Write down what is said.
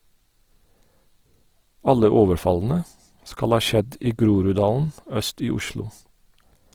Alle overfallene skal ha skjedd i Groruddalen øst i Oslo.